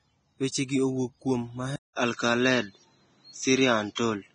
Wechegi owuok kuom: Maher Al-Khaled/SyriaUntold.